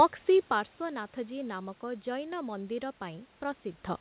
ମକ୍ସି ପାର୍ଶ୍ୱନାଥଜୀ ନାମକ ଜୈନ ମନ୍ଦିର ପାଇଁ ପ୍ରସିଦ୍ଧ